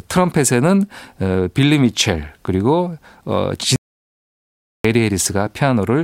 트럼펫에는 어, 빌리 미첼 그리고 어, 지난해 베리 해리스가 피아노를